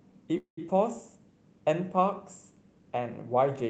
IPOS NParks and Y J